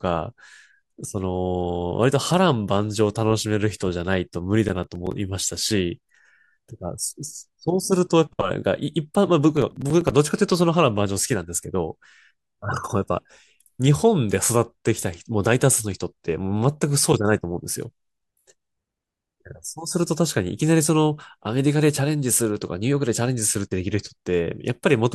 か、その、割と波乱万丈を楽しめる人じゃないと無理だなと思いましたし、てかそそうすると、やっぱ、なんか、い一般、まあ僕が、僕がどっちかというとその波乱万丈好きなんですけど、あの、やっぱ、日本で育ってきた人、もう大多数の人って、もう全くそうじゃないと思うんですよ。そうすると確かにいきなりそのアメリカでチャレンジするとかニューヨークでチャレンジするってできる人ってやっぱりもと